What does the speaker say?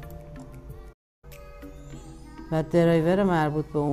و درایور مربوط به اون